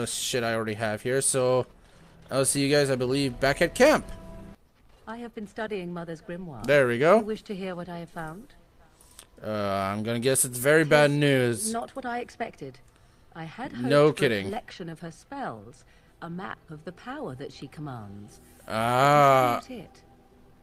shit I already have here. So I'll see you guys, I believe, back at camp. I have been studying Mother's Grimoire. There we go. You wish to hear what I have found? Uh, I'm gonna guess it's very bad news. Not what I expected. I had hoped no kidding. a collection of her spells, a map of the power that she commands. Ah. Uh,